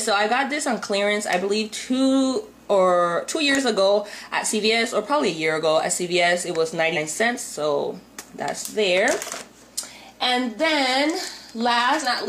so I got this on clearance, I believe two or two years ago at CVS or probably a year ago at CVS. It was 99 cents. So that's there. And then last not